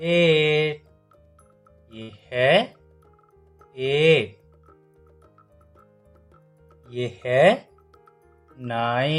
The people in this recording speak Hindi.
एट ये है एट ये है नाइन